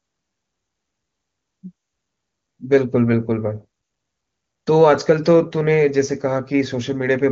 बिल्कुल बिल्कुल भाई तो आजकल तो तूने जैसे कहा कि सोशल मीडिया पे